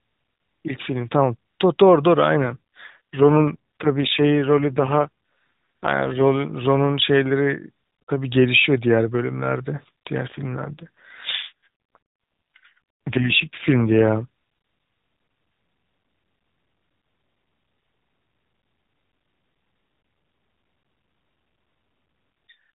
İlk film tamam. Do doğru doğru aynen. Ron'un tabii şeyi rolü daha yani rol, Ron'un şeyleri tabii gelişiyor diğer bölümlerde, diğer filmlerde. Değişik bir filmdi ya.